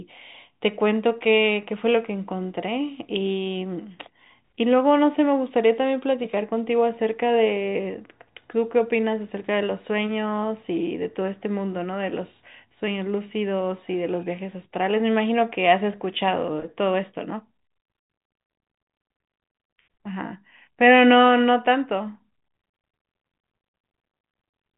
te cuento qué, qué fue lo que encontré. Y, y luego, no sé, me gustaría también platicar contigo acerca de, ¿tú qué opinas acerca de los sueños y de todo este mundo, ¿no? De los sueños lúcidos y de los viajes astrales. Me imagino que has escuchado de todo esto, ¿no? Ajá. Pero no, no tanto.